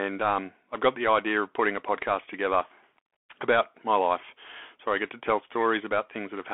And um, I've got the idea of putting a podcast together about my life. So I get to tell stories about things that have